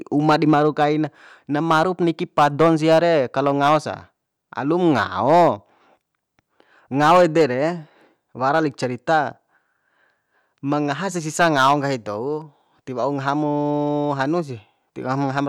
uma di maru kai na na marup niki padon sia re kalo ngao sa alum ngao ngao ede re wara lik cerita ma ngahasa sisa ngao nggahi dou tiwau ngaha mo hanu si tingangaham